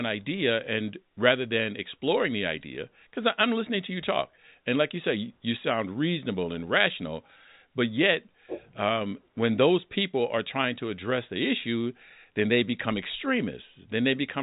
an idea, and rather than exploring the idea, because I'm listening to you talk, and like you say, you, you sound reasonable and rational, but yet. Um, when those people are trying to address the issue, then they become extremists. Then they become